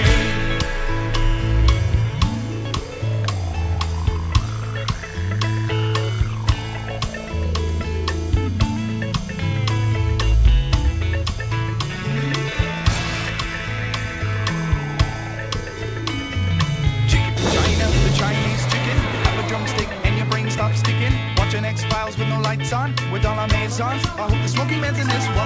I hope the smoking man's in this one.